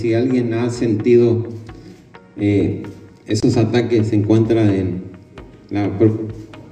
si alguien ha sentido eh, esos ataques en contra de la